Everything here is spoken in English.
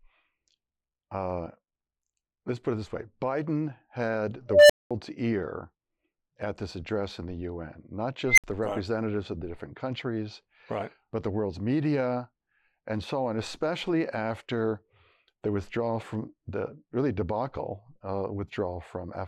uh, let's put it this way: Biden had the world's ear at this address in the UN, not just the representatives right. of the different countries, right. but the world's media and so on, especially after the withdrawal from the really debacle uh, withdrawal from